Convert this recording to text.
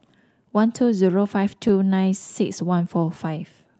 one two zero five two nine six one four five